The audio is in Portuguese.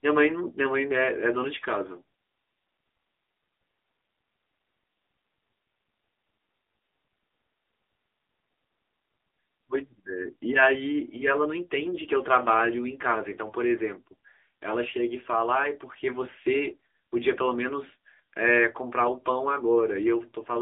Minha mãe, não- minha mãe é, é dona de casa. Pois é. E aí, e ela não entende que eu trabalho em casa. Então, por exemplo, ela chega e fala, ai, porque você podia pelo menos é, comprar o pão agora. E eu tô, falo